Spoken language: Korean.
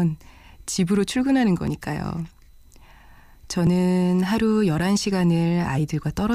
집으로 출근하는 거니까요. 저는 하루 11시간을 아이들과 떨어져